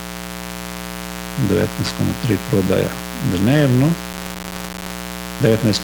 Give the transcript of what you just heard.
19,3 prodaja dnevno,